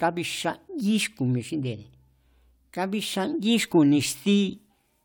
kabixanngí xku̱n mi̱e̱ xinde̱ne̱, kábixangí xku̱n ni̱xti,